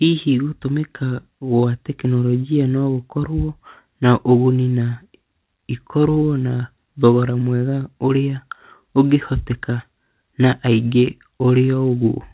Hihi gũtũmĩka gwa tekinoronjĩ no gũkorwo na ũguni na ĩkorwo na thogora mwega ũrĩa ũngĩhotekeka na aingĩ ũrĩoũguo.